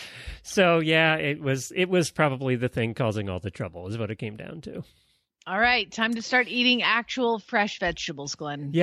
So yeah, it was it was probably the thing causing all the trouble is what it came down to. All right, time to start eating actual fresh vegetables, Glenn.